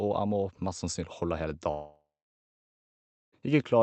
Og jeg må mest sannsynlig holde av hele ikke klarer